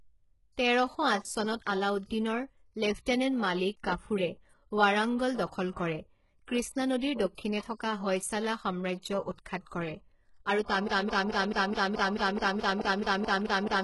তেৰ শ আঠ চনত আলাউদ্দিনৰ লেফটেনেণ্ট মালিক কাফুৰে ৱাৰাংগল দখল কৰে, কৃষ্ণা নদীৰ দক্ষিণে থকা হয়শালা সাম্ৰাজ্য উৎখাত কৰে আৰু